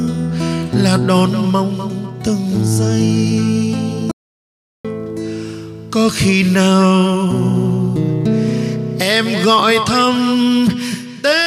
là đón mong từng giây có khi nào em gọi thăm